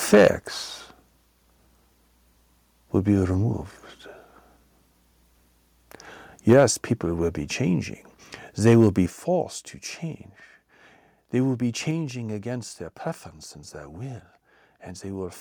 effects will be removed. Yes, people will be changing. They will be forced to change. They will be changing against their preference and their will, and they will